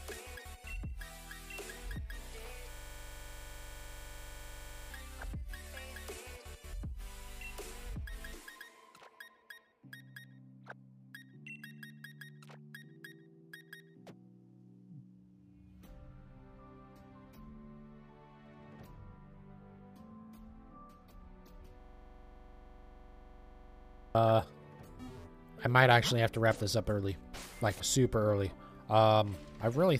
uh, I might actually have to wrap this up early, like super early. Um, I really